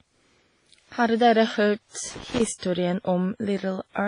- Har dere hørt historien om Little